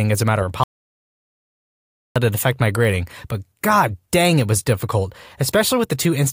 as a matter of let it affect my grading, but god dang, it was difficult, especially with the two